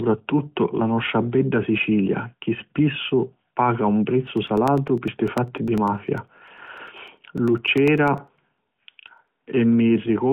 soprattuttu la nostra bedda Sicilia chi spissu paca un prezzu salatu pi sti fatti di mafia. Iu c'era e mi lu ricordu